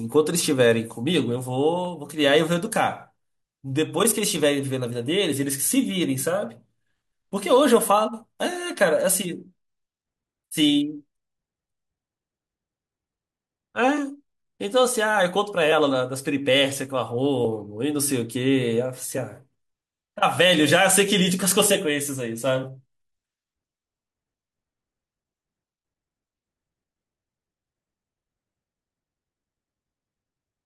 enquanto eles estiverem comigo, eu vou, vou criar e eu vou educar. Depois que eles estiverem vivendo a vida deles, eles que se virem, sabe? Porque hoje eu falo, é, cara, assim, sim, é. Então, assim, ah, eu conto pra ela da- das peripécias que eu arrumo e não sei o quê. Ela, fala assim, ah, Tá velho já, sei que lide com as consequências aí, sabe?